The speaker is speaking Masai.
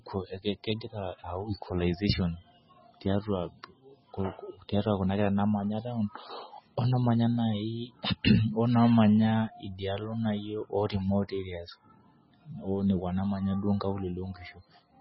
ayau equalization tiatua Kuna kera naamanya taon onaamanya idialo naaji oo remote areas nekua naamanya nkaulele, oo nkishu,